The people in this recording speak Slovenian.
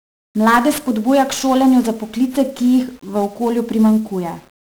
Mlade spodbuja k šolanju za poklice, ki jih v okolju primanjkuje.